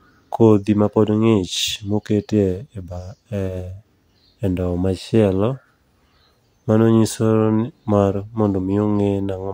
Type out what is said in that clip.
kodhi ma pod ng'ich mokete e bath e ndow machielo, mano nyiso n mar mondo mi ong'e ni ang'o